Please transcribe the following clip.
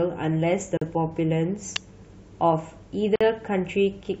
unless the populace of either country kicks